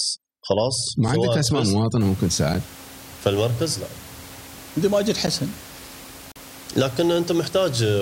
خلاص ما عندك اسماء مواطنه ممكن تساعد فالمركز لا عندي ماجد حسن لكن انت محتاج آه،